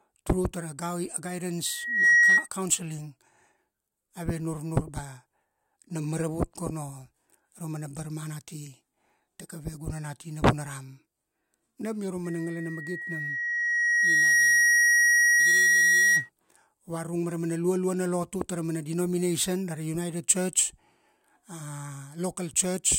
through tara gai, a guidence ma counselling, ave nurnur ba na maravut gono ra mana baramana ati, ta kaveve gunan ati Navunaram. Nam ia ra mana ngalana magit nam, nina ave girailamia varurung mara mana lualua na lotu tara mana denomination dari NUnited Church, a local church,